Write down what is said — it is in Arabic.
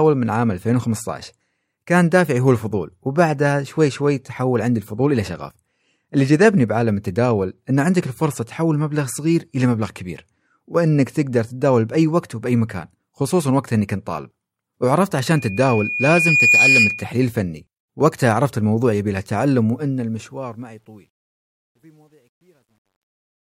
من عام 2015 كان دافعي هو الفضول وبعدها شوي شوي تحول عندي الفضول إلى شغف اللي جذبني بعالم التداول أن عندك الفرصة تحول مبلغ صغير إلى مبلغ كبير وأنك تقدر تتداول بأي وقت وبأي مكان خصوصا وقت أني كنت طالب وعرفت عشان تتداول لازم تتعلم التحليل الفني وقتها عرفت الموضوع يبي له تعلم وان المشوار معي طويل وفي مواضيع كثير لازم اتعلمها